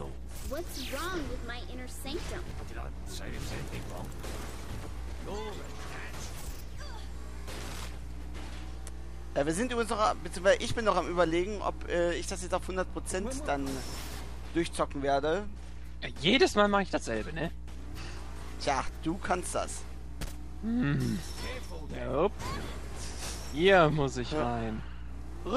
all. What's wrong with my inner sanctum? Did I say there was anything wrong? You're a äh, wir sind übrigens noch, beziehungsweise ich bin noch am überlegen, ob äh, ich das jetzt auf 100% dann durchzocken werde. Ja, äh, jedes Mal mache ich dasselbe, ne? Tja, du kannst das. Hm. Nope. Hier muss ich rein.